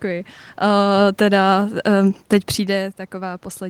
děkuji. Uh, teda uh, teď přijde taková poslední